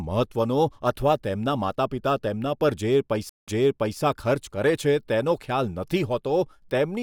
મહત્વનો અથવા તેમના માતા પિતા તેમના પર જે પૈસા ખર્ચ કરે છે તેનો ખ્યાલ નથી હોતો, તેમની